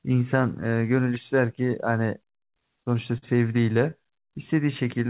İnsan e, gönül ister ki hani sonuçta sevdiğiyle istediği şekilde